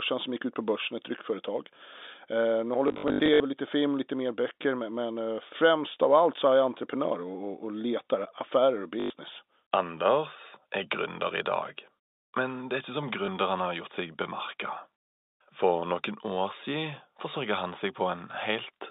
sedan som gick ut på börsen, ett dryckföretag. Eh, nu håller jag på med tv, lite film, lite mer böcker. Men, men eh, främst av allt så är jag entreprenör och, och, och letar affärer och business. Anders er gründer i dag, men det er ikke som gründer har gjort seg bemerka. For noen år siden forsørga han seg på en helt